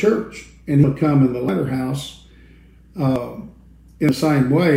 church. And going to come in the latter house uh, in the same way.